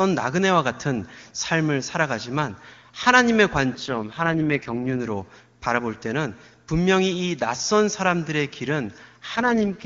나그네와 같은 삶을 살아가지만 하나님의 관점, 하나님의 경륜으로 바라볼 때는 분명히 이 낯선 사람들의 길은 하나님께서